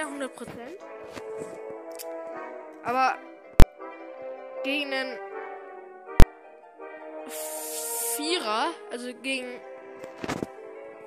100%. Aber gegen einen Vierer, also gegen